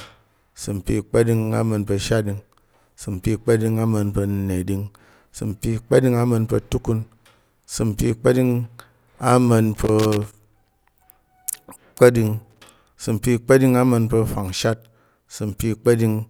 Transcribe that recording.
isəm pi kpa̱ɗing ama̱n pa̱ shatɗing, isəm pi kpa̱ɗing ama̱n pa̱ neɗing, isəm pi kpa̱ɗing ama̱n pa̱ tukun, isəm pi kpa̱ɗing ama̱n pa̱ kpa̱ɗing, isəm pi kpa̱ɗing ama̱n pa̱ fangshat, isəm pi kpa̱ɗing